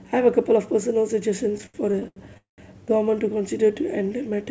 I have a couple of personal suggestions for the Government to consider to end the matter